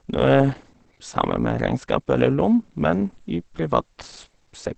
Noe samme med regnskap eller lønn, men i privat sektor.